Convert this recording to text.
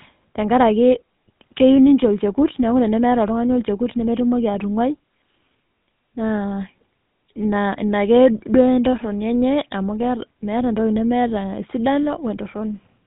tenkaraki keyieu ninche olchekut neku tenemeeta oltung'ani olchekut nemetumoki atung'uai naa ina ina ake duo entorroni enye amu keeta meeta entoki nemeeta esidano wentorroni.